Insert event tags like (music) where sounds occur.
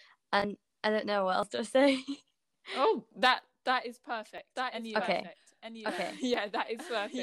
And I don't know what else to (laughs) say. oh, that that is perfect. Anyway. Okay. (laughs) yeah, that is perfect.